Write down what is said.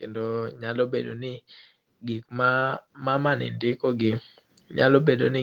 Kendo nyalo bedo ni gik ma mama ni ndikogi nyalo bedo ni